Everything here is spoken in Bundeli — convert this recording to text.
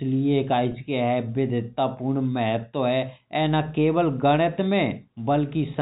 इसका विधातपूर्व महत्व है। यह ना केवल गणित में बल्कि